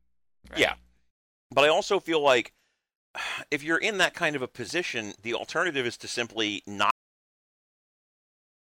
Right? Yeah. But I also feel like if you're in that kind of a position, the alternative is to simply not